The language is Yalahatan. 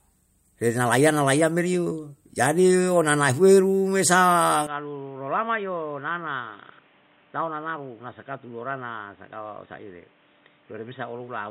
rena layam laya meri yo. Jadi onana mesa kalu rolama yo anan tau nanaru na saka tulorana sako saire. loremesa olou bisa